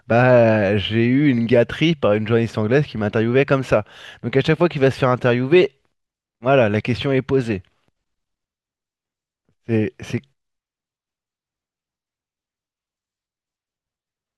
Bah j'ai eu une gâterie par une journaliste anglaise qui m'interviewait comme ça. Donc à chaque fois qu'il va se faire interviewer, voilà, la question est posée. C'est, c'est...